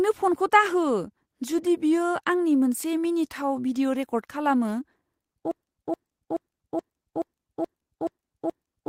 फनखौ दाहो। जुदि बियो आंनि मोनसे मिनिथाव भिडिअ' रेकर्द खालामो,